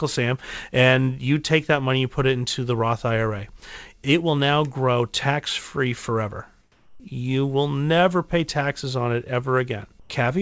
Sam, and you take that money, you put it into the Roth IRA. It will now grow tax free forever. You will never pay taxes on it ever again. Caveat